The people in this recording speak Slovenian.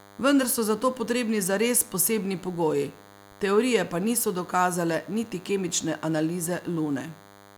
Vendar so za to potrebni zares posebni pogoji, teorije pa niso dokazale niti kemične analize Lune.